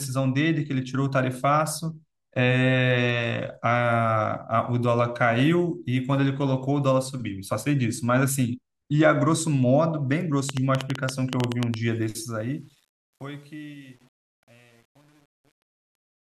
decisão dele que ele tirou o tarifaço, é, a- a- o dólar caiu e quando ele colocou o dólar subiu. Só sei disso, mas assim, e a grosso modo, bem grosso de uma explicação que eu ouvi um dia desses aí, foi que é, quando ele resolveu tarifar